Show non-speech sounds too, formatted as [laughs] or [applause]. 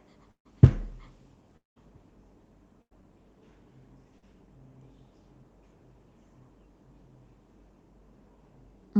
[laughs]